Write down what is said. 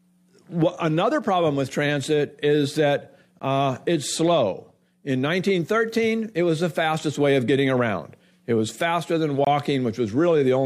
wh- another problem with transit is that uh, it's slow. In 1913, it was the fastest way of getting around. It was faster than walking, which was really the only